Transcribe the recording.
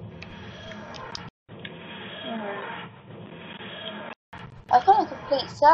Hmm. I've got a complete